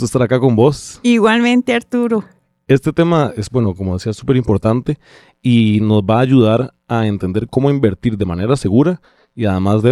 estar acá con vos. Igualmente, Arturo. Este tema es, bueno, como decía, súper importante y nos va a ayudar a entender cómo invertir de manera segura y además de